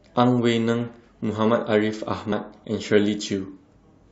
Ang Wei Neng Muhammad Ariff Ahmad and Shirley Chew